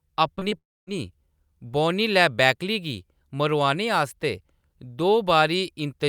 अपनी पत्नी Bonnie Lee Bakley गी मरोआने आस्तै दो बारी